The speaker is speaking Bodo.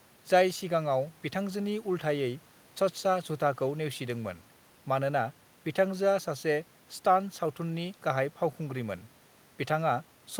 जाय सिगाङाव बिथांजोनि उलथायै सच्चा झूठाखौ नेवसिदोंमोन, मानोना बिथांजोआ सासे "स्टान्ट-सावथुननि गाहाय फावखुंग्रिमोन, बिथाङा